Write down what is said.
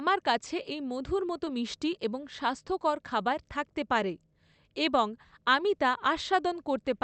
আমার কাছে এই মধুর মতো মিষ্টি এবং স্বাস্থ্যকর খাবার থাকতে পারে এবং আমি তা আস্বাদন করতে